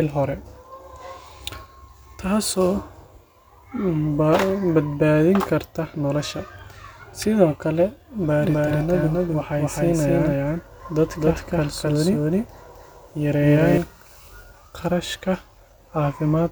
hore, taasoo badbaadin karta nolosha. Sidoo kale, baadhitaannadu waxay siinayaan dadka kalsooni, yareeyaan kharashka caafimaadka